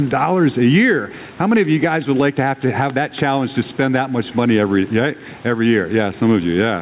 a year. How many of you guys would like to have to have that challenge to spend that much money every, every year? Yeah, some of you, yeah.